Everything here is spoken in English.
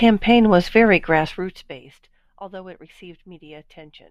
campaign was very grassroots-based, although it received media attention.